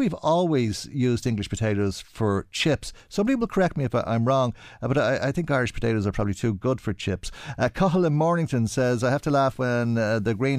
we've always used English potatoes for chips. Somebody will correct me if I, am wrong, uh, but I, I, think Irish potatoes are probably too good for chips. Uh, Cahill Mornington says, I have to laugh when uh, the Green